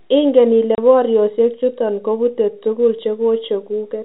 Ingen ile boryosiek chuton kopute tukul chekochekuket